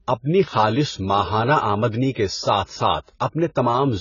اپنی خالص ماہانہ آمدنی کے ساتھ ساتھ اپنے تمام